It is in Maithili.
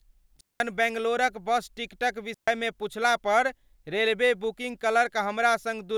जखन बैंगलोरक बस टिकटक विषयमे पुछला पर रेलवे बुकिंग क्लर्क हमरा संग